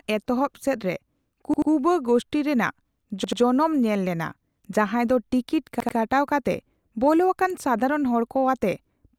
ᱮᱛᱚᱦᱚᱵ ᱥᱮᱫᱨᱮ 'ᱠᱩᱸᱵᱟᱹ' ᱜᱳᱥᱴᱷᱤ ᱨᱮᱱᱟᱜ ᱡᱚᱱᱚᱢ ᱧᱮᱞ ᱞᱮᱱᱟ, ᱡᱟᱦᱟᱸᱭ ᱫᱚ ᱴᱤᱠᱤᱴ ᱠᱟᱴᱟᱣ ᱠᱟᱛᱮ ᱵᱚᱞᱚ ᱟᱠᱟᱱ ᱥᱟᱫᱷᱟᱨᱚᱱ ᱦᱚᱲ ᱠᱚ ᱟᱛᱮ